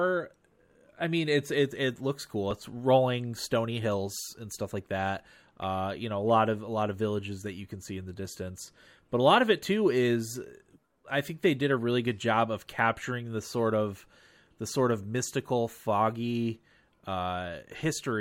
I mean, it's it it looks cool. It's rolling stony hills and stuff like that. Uh, you know, a lot of a lot of villages that you can see in the distance. But a lot of it too is I think they did a really good job of capturing the sort of the sort of mystical, foggy uh, history